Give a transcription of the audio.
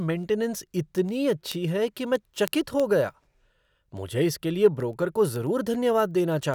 Maintenance इतनी अच्छी है कि मैं चकित हो गया। मुझे इसके लिए ब्रोकर को ज़रूर धन्यवाद देना